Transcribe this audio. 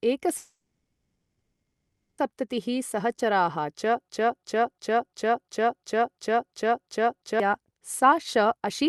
एकसप्ततिः सहचराः च सेनया सा.श.